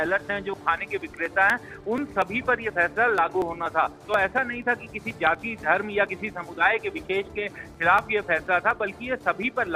uh, हैं जो खाने के विक्रेता हैं उन सभी पर यह फैसला लागू होना था तो ऐसा नहीं था कि किसी जाति धर्म या किसी समुदाय के विशेष के खिलाफ ये फैसला था बल्कि ये सभी पर